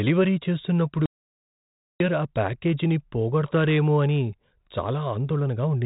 delivery చేస్తున్నపుడు courier ఆ ప్యాకేజీని పోగొడతారేమో అని చాలా ఆందోళనగా